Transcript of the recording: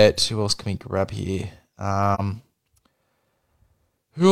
who else can we grab here? Um, who